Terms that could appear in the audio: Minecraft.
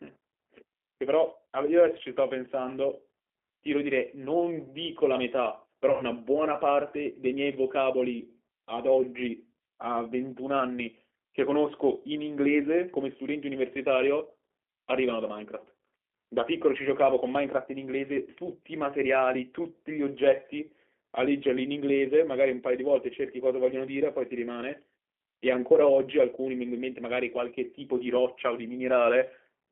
Che però ah, io adesso ci stavo pensando, ti devo dire, non dico la metà, però una buona parte dei miei vocaboli ad oggi, a 21 anni, che conosco in inglese come studente universitario, arrivano da Minecraft. Da piccolo ci giocavo con Minecraft in inglese, tutti i materiali, tutti gli oggetti, a leggerli in inglese, magari un paio di volte cerchi cosa vogliono dire, poi ti rimane. E ancora oggi alcuni mi vengono in mente magari qualche tipo di roccia o di minerale